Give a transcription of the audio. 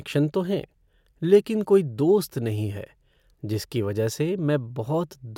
connection तो हैं लेकिन कोई दोस्त नहीं है जिसकी वजह से मैं बहुत